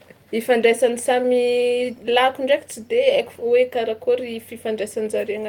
Ifandraisan'ny samy lako ndraiky tsy de haiko fao hoe karakôry fifandraisan-jareo